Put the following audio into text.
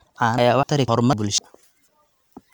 Caanaha ayaa wax tari horumarka bulshada.